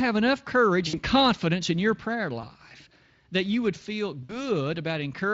have enough courage confidence in your prayer life that you would feel good about encouraging